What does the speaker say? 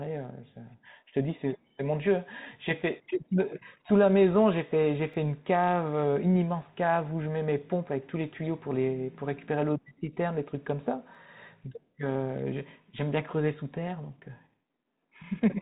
euh, ça- je te dis, c'est c'est mon Dieu. J'ai fait, j'ai- sous la maison, j'ai fait, j'ai fait une cave, euh, une immense cave où je mets mes pompes avec tous les tuyaux pour, les, pour récupérer l'eau des citernes, des trucs comme ça. Donc, euh, j'ai- j'aime bien creuser sous terre. Donc, euh,